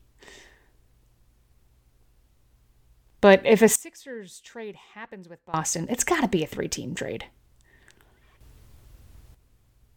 But if a Sixers trade happens with Boston, it's got to be a three team trade.